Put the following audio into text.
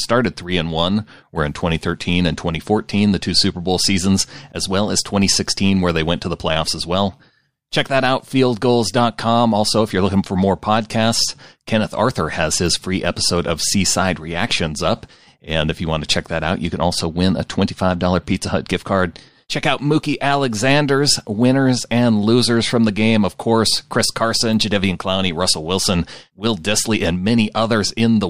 started 3 and 1 were in 2013 and 2014, the two Super Bowl seasons, as well as 2016 where they went to the playoffs as well. Check that out, fieldgulls.com. Also, if you're looking for more podcasts, Kenneth Arthur has his free episode of Seaside Reactions up. And if you want to check that out, you can also win a $25 Pizza Hut gift card. Check out Mookie Alexander's winners and losers from the game. Of course, Chris Carson, Jadeveon Clowney, Russell Wilson, Will Dissly, and many others in the